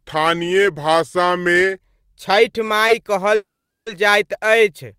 स्थानीय भाषामे छठि माइ कहल जाइत अछि।